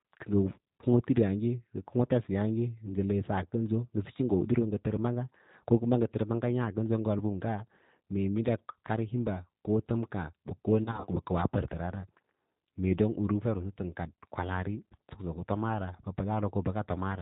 kə ngə kõ triyǎǎge tas yaage nga bə le yaa ngə wa maage dawa ko ngə tər maaga yǎǎ kənso ko ngə war humba naa māləmkaã mee bə kəwaa pərlə mee don uru fer ꞌusu tən kwalaari soksoko ma pelaara kef foma bərəka fom aa